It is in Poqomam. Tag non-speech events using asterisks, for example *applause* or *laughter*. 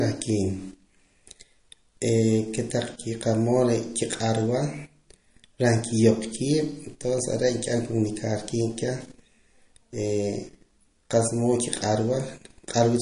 reh ki *hesitation* kotaq kimood reh qiq'arwa reh nkiyooq kiib' entonces are' nqib'an comunicar kiib' keh *hesitation* qa'sa mood nq'arwa cha nq'arwa